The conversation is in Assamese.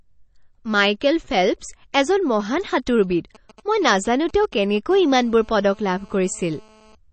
মাইকেল ফেল্পছ এজন মহান সাঁতোৰবিদ। মই নাজানো তেওঁ কেনেকৈ ইমানবোৰ পদক লাভ কৰিছিল !